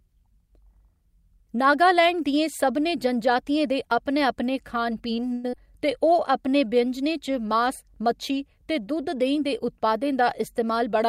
नागालैंड दियें सभनें जनजातियें दे अपने अपने खान पीन ते ओह्‌‌ अपने व्यंजनें च मास, मच्छी ते दुद्‌ध देहीं दे उत्पादें दा इस्तेमाल बड़ा